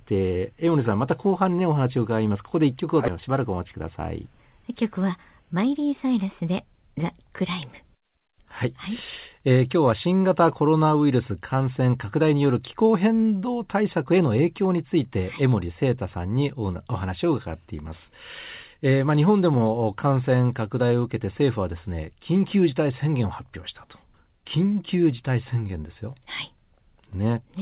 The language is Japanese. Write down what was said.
て、江森さん、また後半にね、お話を伺います。ここで一曲お届ます。はい、しばらくお待ちください。曲は、マイリー・サイラスで、ザ・クライム。はい、はい、えー、今日は新型コロナウイルス感染拡大による気候変動対策への影響について江守聖太さんにお話を伺っています。えー、まあ、日本でも感染拡大を受けて政府はですね緊急事態宣言を発表したと緊急事態宣言ですよ。はいね。